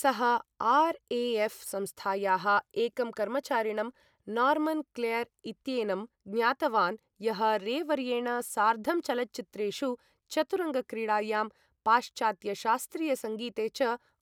सः आर्.ए.एऴ्. संस्थायाः एकं कर्मचारिणं नार्मन् क्लेर् इत्येनं ज्ञातवान्, यः रे वर्येण सार्धं चलच्चित्रेषु, चतुरङ्ग क्रीडायां, पाश्चात्यशास्त्रीयसङ्गीते च